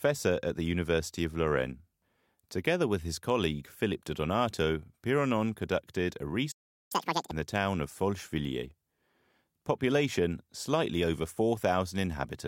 Professor at the University of Lorraine. Together with his colleague Philippe de Donato, Pironon conducted a research project in the town of Folschviller. Population slightly over 4,000 inhabitants.